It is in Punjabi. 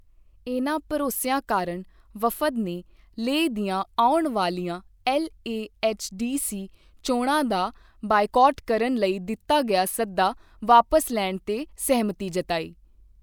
ਇਨ੍ਹਾਂ ਭਰੋਸਿਆਂ ਕਾਰਣ ਵਫਦ ਨੇ ਲੇਹ ਦੀਆਂ ਆਉਣ ਵਾਲੀਆਂ ਐਲਏਐਚਡੀਸੀ ਚੋਣਾਂ ਦਾ ਬਾਈਕਾਟ ਕਰਨ ਲਈ ਦਿੱਤਾ ਗਿਆ ਸੱਦਾ ਵਾਪਸ ਲੈਣ ਤੇ ਸਹਿਮਤੀ ਜਤਾਈ।